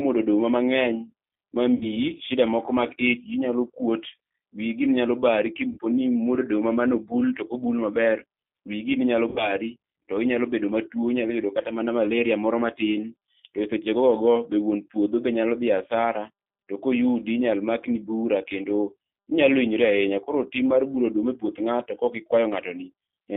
mwodo oduma mang'eny ma miyi shida moko mag ich. iyi nyalo kuot, wiyi gini nyalo bari ko opo ni imuodo oduma mane obul to ok obul maber, wiyi gini nyalo baro. To inyalo bedo matuo. Inyalo yudo kata mana malaria moro matin. To seche go ogo to wuon puodho be nyalo dhi asara. To koyudi inyalo mak ni bura kendo inyalo hinyori ahinya. Koro tim mar bulo oduma e puoth ng'ato ka ok ikwayo ng'ato